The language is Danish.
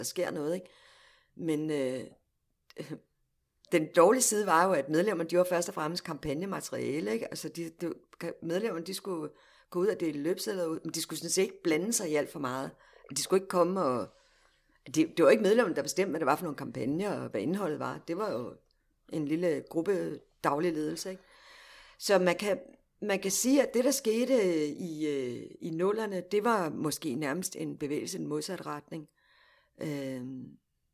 der sker noget. Ikke? Men øh, den dårlige side var jo, at medlemmerne, de var først og fremmest kampagnemateriale, ikke? Altså, de, de, medlemmerne, de skulle gå ud og dele løbsedler ud, men de skulle sådan set ikke blande sig i alt for meget. De skulle ikke komme og... Det, det var ikke medlemmerne, der bestemte, hvad det var for nogle kampagner, og hvad indholdet var. Det var jo en lille gruppe daglig ledelse, ikke? Så man kan, man kan sige, at det, der skete i, øh, i nullerne, det var måske nærmest en bevægelse i en modsat retning. Øh,